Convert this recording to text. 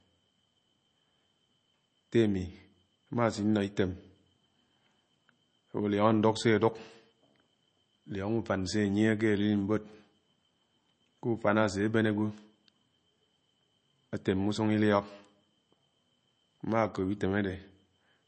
ette ámi àmá esiinó ítém awo lióngó ndúk sé ádúk, ūmgè ùgán se ànyie ké ereriḿbód ké ùfán ásébén ágwó ateme ùsùng iliók mmá kep itém àdé